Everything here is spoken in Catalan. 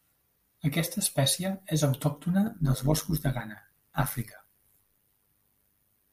Aquesta espècie és autòctona dels boscos de Ghana, Àfrica.